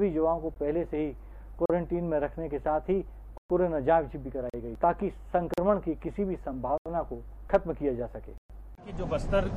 युवाओं को पहले से ही क्वारंटीन में रखने के साथ ही कोरोना जांच भी कराई गई ताकि संक्रमण की किसी भी संभावना को खत्म किया जा सके कि जो बस्तर